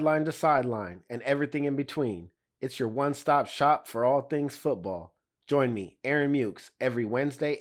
to sideline and everything in between. It's your one stop shop for all things football. Join me, Aaron Mukes, every Wednesday